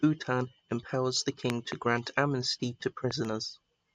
Bhutan empowers the King to grant amnesty to prisoners.